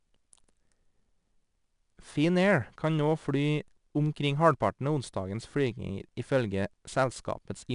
Finnair kan nå fly omkring halvparten av onsdagens flyginger, ifølge selskapets